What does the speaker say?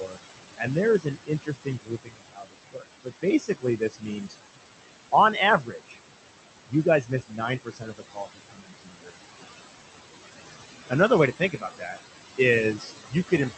board, and there is an interesting grouping of how this works. But basically, this means on average, you guys miss 9% of the calls that come into your, your firm. Another way to think about that is you could improve